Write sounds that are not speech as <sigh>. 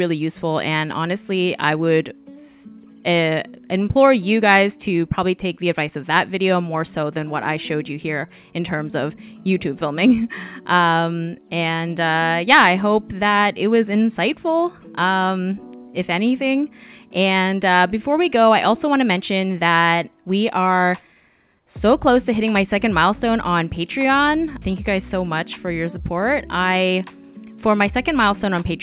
really useful. And honestly, I would uh, implore you guys to probably take the advice of that video more so than what I showed you here in terms of YouTube filming. <laughs> um, and uh, yeah, I hope that it was insightful, um, if anything. And uh, before we go, I also want to mention that we are so close to hitting my second milestone on Patreon. Thank you guys so much for your support. I for my second milestone on